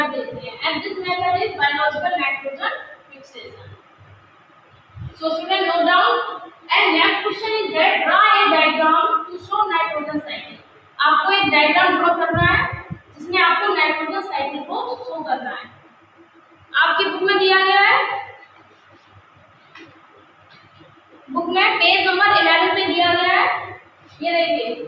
कर देते हैं and this method is biological